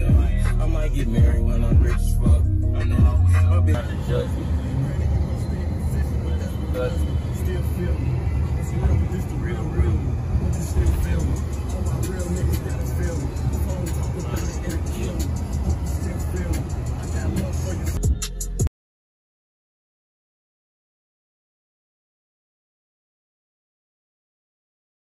know I am. I might get married when I'm rich as fuck. I know I'm not to judge me.